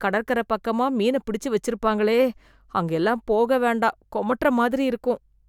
கடற்கர பக்கமா மீன பிடிச்சு வச்சிருப்பாங்களே அங்கயெல்லாம் போக வேண்டாம் கொமட்டற மாதிரி இருக்கும்